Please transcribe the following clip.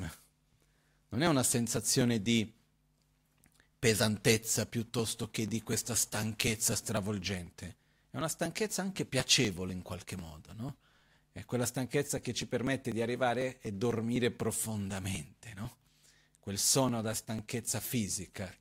non è una sensazione di pesantezza piuttosto che di questa stanchezza stravolgente. È una stanchezza anche piacevole in qualche modo, no? È quella stanchezza che ci permette di arrivare e dormire profondamente, no? Quel sonno da stanchezza fisica,